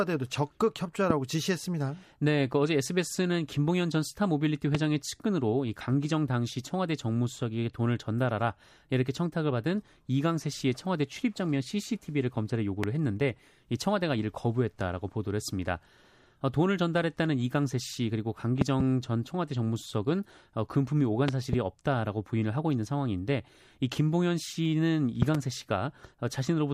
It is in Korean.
청와대도 적극 협조하라고 지시했습니다. 네, 그 어제 SBS는 김봉현 전 스타모빌리티 회장의 측근으로 이 강기정 당시 청와대 정무수석에게 돈을 전달하라 이렇게 청탁을 받은 이강세 씨의 청와대 출입 장면 CCTV를 검찰에 요구를 했는데 이 청와대가 이를 거부했다라고 보도를 했습니다. 어, 돈을 전달했다는 이강세 씨 그리고 강기정 전 청와대 정무수석은 어, 금품이 오간 사실이 없다라고 부인을 하고 있는 상황인데 이 김봉현 씨는 이강세 씨가 어, 자신으로부터